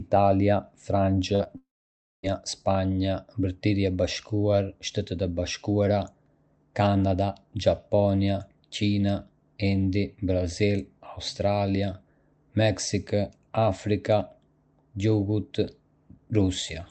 Italia, Franca, Spanja, Mbretëria e Bashkuar, Shtetet e Bashkuara, Kanada, Japonia, Kinë, Indi, Brazil, Australi, Meksikë, Afrika e Jugut, dhe Rusia. Çdo njëri nga këto vende ka kulturën e tij unike dhe histori interesante.